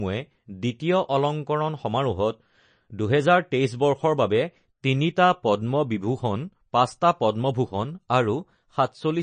মুৰ্মূৱে দ্বিতীয় অলংকৰণ সমাৰোহত ২০২৩ বৰ্ষৰ বাবে তিনিটা পদ্ম বিভূষণ, পাঁচটা পদ্মভূষণ আৰু সাতচল্লিশটা